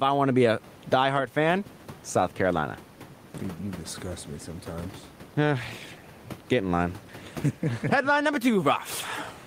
I want to be a diehard fan, South Carolina. You, you disgust me sometimes. Get in line. Headline number two, Ruff.